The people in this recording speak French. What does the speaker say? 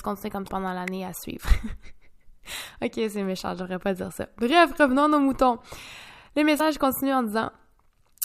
continuer comme pendant l'année à suivre. ok, c'est méchant, j'aurais pas dire ça. Bref, revenons nos moutons. Le message continue en disant